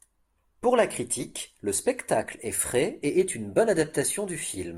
Pour la critique, le spectacle est frais et est une bonne adaptation du film.